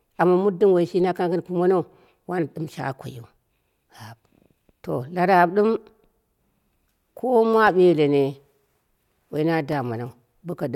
ɗɨm shagna koiyiu ab, na raab ɗɨm ko muu a ɓelene woi na dananau, boko